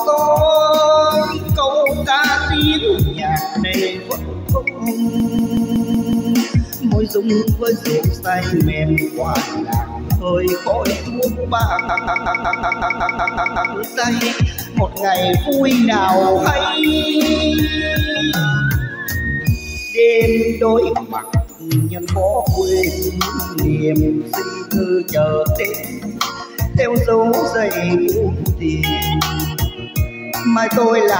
son câu ca tiếng nhạc này vẫn không môi dung với rượu say mềm quả lạc hơi khói thuốc bạc tay một ngày vui nào hay đêm đôi mặt nhân khó quên niềm suy tư chờ tết theo dấu giày tiền mai tôi lại